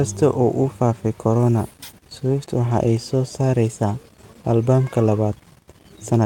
kasta oo uu faafay Corona, Swift waxa ay soo saaraysaa albamka labaad